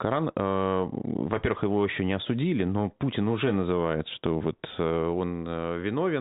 Коран, э, во-первых, его еще не осудили, но Путин уже называет, что вот э, он э, виновен,